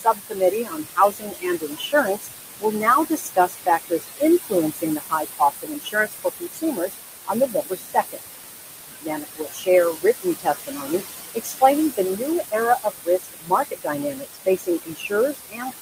Subcommittee on Housing and Insurance will now discuss factors influencing the high cost of insurance for consumers on November 2nd. NAMIC will share written testimony explaining the new era of risk market dynamics facing insurers and consumers